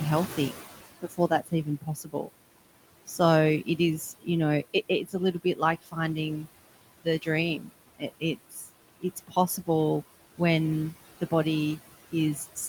healthy before that's even possible. So it is, you know, it, it's a little bit like finding the dream. It, it's it's possible when the body is